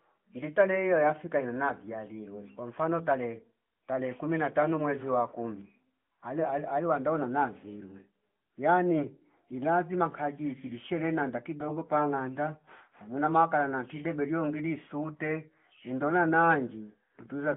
ndi tarehe hio yafika yana viya lilwe kwa mfano tarehe tarehe kumi na tano mwezi wa kumi ale- alewanda unona virwe yani ilazima kaji kirishere nanda kidogo pananganda amuna makanala ntibye belio ngili sute indona nanji intoza